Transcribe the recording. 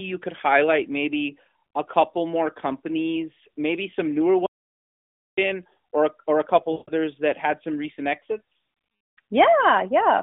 you could highlight maybe a couple more companies, maybe some newer ones in, or or a couple others that had some recent exits. Yeah, yeah,